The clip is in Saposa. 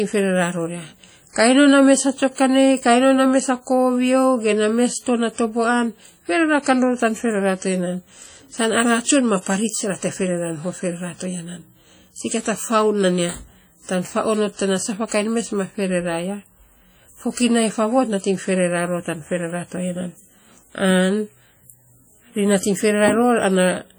ferera non ya. Kain non a mes a tsokanei, kain non a mes a kovio ge na mes to na toboan ferera kain ron tan ferera toya nan. San ari tsun ma parits ra te fereran fo ferera toya nan. tsikia to fau nan ya, tan fau ot ta saf a kain mes ma ferera ya. fokinai faavot nating ferera ror tan ferera toya nan, an ri nating ferera ror ana